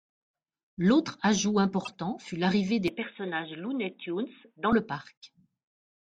L'autre ajout important fut l'arrivée des personnages Looney Tunes dans le parc.